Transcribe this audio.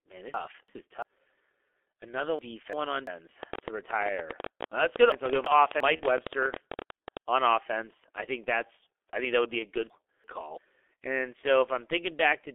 man, this is tough. Another one on defense to retire. Well, let's go to offense. I'll go Mike Webster on offense. I think that's I think that would be good call. And so if I'm thinking back to